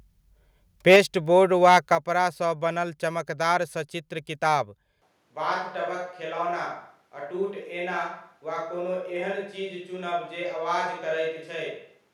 Pasteboard वा कपड़ा सँ बनल चमकदार सचित्र किताब, बाथटबक खेलौना, अटूट एना वा कोनो एहन चीज चुनब जे आवाज करैत छै।